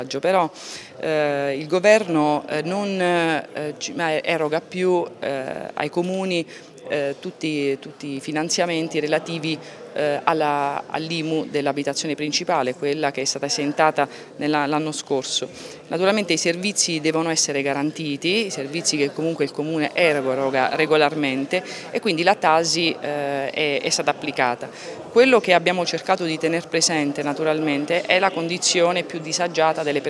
però eh, il governo eh, non eh, eroga più eh, ai comuni eh, tutti, tutti, i finanziamenti relativi eh, all'IMU dell'abitazione principale, quella che è stata esentata l'anno scorso. Naturalmente i servizi devono essere garantiti, i servizi che comunque il Comune eroga regolarmente e quindi la TASI eh, è stata applicata. Quello che abbiamo cercato di tenere presente naturalmente è la condizione più disagiata delle